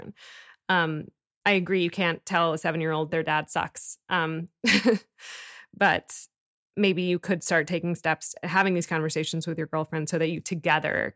Um, I agree, you can't tell a seven year old their dad sucks. Um, but maybe you could start taking steps having these conversations with your girlfriend so that you together